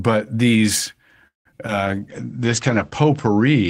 But these, uh, this kind of potpourri